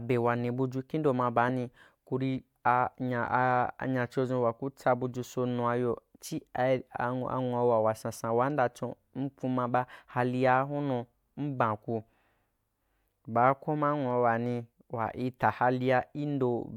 abe wa nī buju ki ndo ma baani kurī a nya anyacho dʒun wa ku tsa buju so nua yo chi ai a nwuawa wasansa waa nda chon m kuma ba halia bunu m banku baake maa nwuawani wa i ta halia indo